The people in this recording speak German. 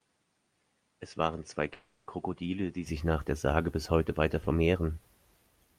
Es waren zwei Krokodile, die sich nach der Sage bis heute weiter vermehren.